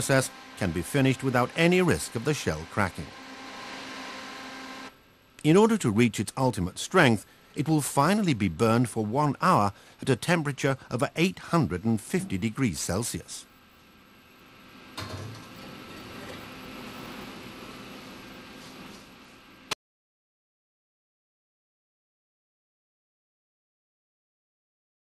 process can be finished without any risk of the shell cracking. In order to reach its ultimate strength, it will finally be burned for one hour at a temperature of 850 degrees Celsius. casting